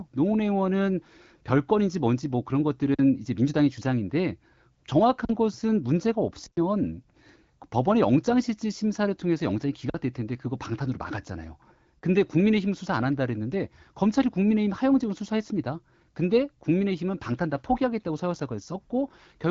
노웅 의원은 별건인지 뭔지 뭐 그런 것들은 이제 민주당의 주장인데 정확한 것은 문제가 없으면 법원의 영장실질 심사를 통해서 영장이 기각될 텐데 그거 방탄으로 막았잖아요. 근데 국민의힘 수사 안 한다 그랬는데 검찰이 국민의힘 하영재원 수사했습니다. 근데 국민의힘은 방탄 다 포기하겠다고 서열사건에 썼고 결국